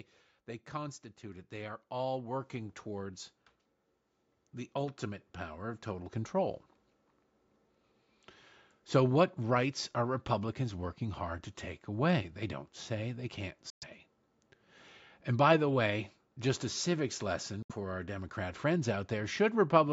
they constitute it, they are all working towards the ultimate power of total control. So, what rights are Republicans working hard to take away? They don't say, they can't say. And by the way, just a civics lesson for our Democrat friends out there should Republicans